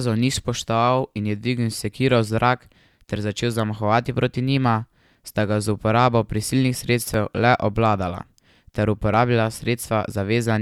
ni spoštoval in je dvignil sekiro v zrak ter začel zamahovati proti njima, sta ga z uporabo prisilnih sredstev le obvladala ter uporabila sredstva za vezanje